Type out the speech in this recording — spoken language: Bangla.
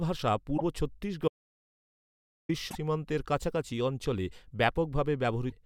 ভাষা পূর্ব ছত্তিশগড়ে, উড়িষ্যা সীমান্তের কাছাকাছি অঞ্চলে ব্যাপকভাবে ব্যবহৃত